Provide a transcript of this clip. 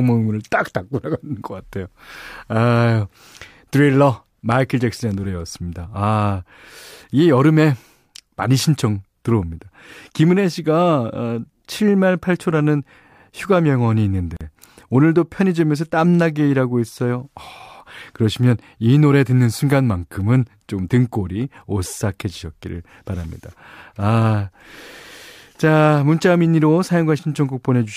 장문문을 딱딱고 나가는 것 같아요. 아유, 드릴러 마이클 잭슨의 노래였습니다. 아, 이 여름에 많이 신청 들어옵니다. 김은혜 씨가 7말 어, 8초라는 휴가 명언이 있는데 오늘도 편의점에서 땀나게 일하고 있어요. 어, 그러시면 이 노래 듣는 순간만큼은 좀 등골이 오싹해지셨기를 바랍니다. 아, 자, 문자 미니로 사용과 신청곡 보내주십시오.